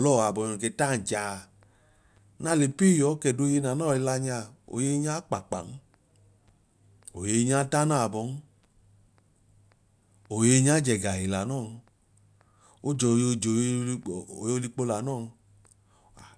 ọlọọ aabọinu ke ta acha a, naa l'ipeyi yọọ k'ẹdoyeyi naa nọọ la nyaa oyeyi nyaa kpaakpa'n oyeyi nyaa tanọ abọ'n, oyeyi nyaa j'ẹgahi l'anọọ'n, ojoyeyi joyeyioli oyeyi olikpo lanọọ'n